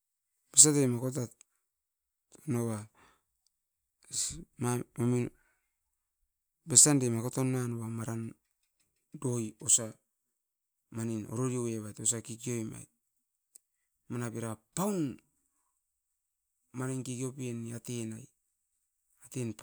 besiatare makotat nova ma am ominom besian de makotannuan maram doi osia manin ororiorevait osia kekeomait manap era paun manin kekeopen niaten ai katen